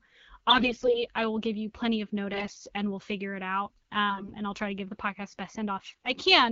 obviously I will give you plenty of notice and we'll figure it out. Um, and I'll try to give the podcast the best send off I can.